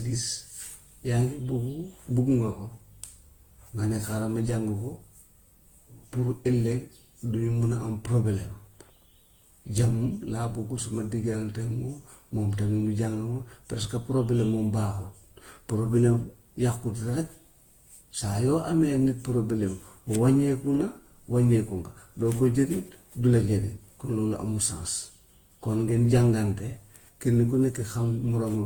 gis-gis yaa ngi buggu bugg nga ko nga ne xaaral ma jàng ko pour ëllëg du ma mun a am problème, jàmm laa buggu suma digganteeg moom, moom tamit jàmm, parce que problème moom baaxut. Problème yàqute rek, saa yoo amee nit problème wàññeeku na, wàññeeku nga, doo ko jege, du la jege, kon loolu amut chance. Kon ngeen jàngante kenn ku nekk xam moromam